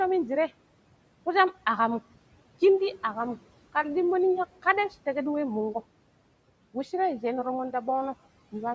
minjire kusham akamu, kindi akam kara dimmo ninya kadee ta sadani wa mungo weshire, yigeno tomon ta bongno ni